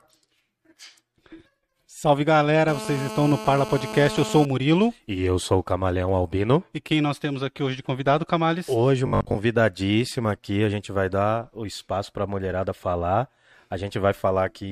Salve galera, vocês estão no Parla Podcast, eu sou o Murilo. E eu sou o Camaleão Albino. E quem nós temos aqui hoje de convidado, Camales? Hoje uma convidadíssima aqui, a gente vai dar o espaço para a mulherada falar. A gente vai falar aqui